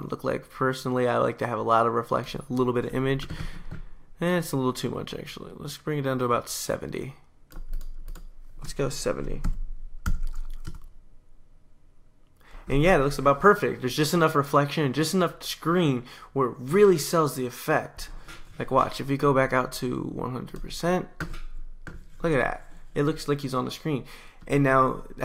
want to look like. Personally, I like to have a lot of reflection, a little bit of image. Eh, it's a little too much actually. Let's bring it down to about 70. Let's go 70. And yeah, it looks about perfect. There's just enough reflection and just enough screen where it really sells the effect. Like watch, if we go back out to 100%, look at that. It looks like he's on the screen. And now